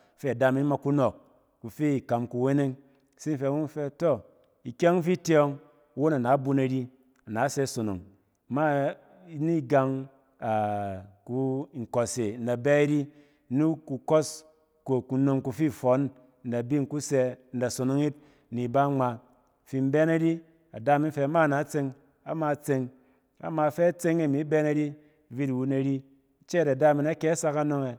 fɛ ada min ma ka nↄk kufi ka kuweneng. Se in fɛ ni wu in fɛ tↄ, ikyɛng fi ite. ↄng, won ana bun nari ana tsɛ sonong, ma nigang a-ku-nkↄs e in da bɛ ari ni kukↄs, kunom fi ku fi fↄↄn in da bin kusɛ in da sonong-yit ni iba ngma. In fin bɛ na ri ada min fɛ ma ana tseng, ama tseng. Ama fɛ tseng e me, a bɛ nari vit iwu nari. In cɛɛt na ada min akɛ sak anↄng ɛ?